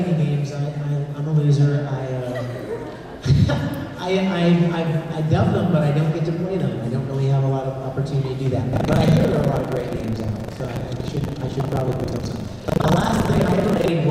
any games. I, I, am a loser. I, uh, I, I, I, I dub them, but I don't get to play them. I don't really have a lot of opportunity to do that. But I hear there are a lot of great games out, so I should, I should probably pick up some. The last thing I ever played